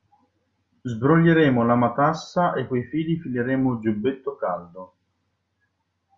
Sbroglieremo la matassa e coi fili fileremo giubbetto caldo.